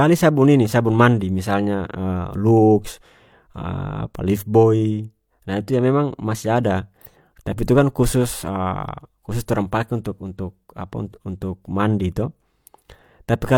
sabong ini sabong mandi misalnya lux apa livboi nah itu yang memang masih ada tapi itu kan khusus khusus torang pake untuk-untuk apa untuk-untuk mandi to tapi kalo